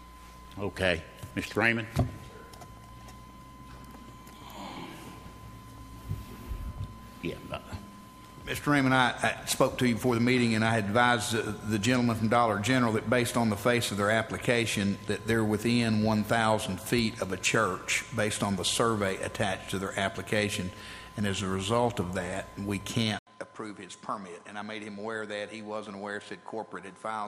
Okay. Mr. Raymond? Yeah. Uh, Mr. Raymond, I, I, spoke to you before the meeting, and I advised the, the, gentleman from Dollar General that based on the face of their application, that they're within 1,000 feet of a church based on the survey attached to their application. And as a result of that, we can't approve his permit. And I made him aware of that. He wasn't aware, said corporate had filed